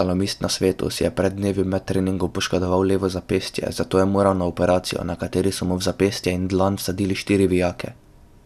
veleslalomist na svetu si je pred dnevi med treningom poškodoval levo zapestje, zato je moral na operacijo, na kateri so mu v zapestje in dlan vsadili štiri vijake.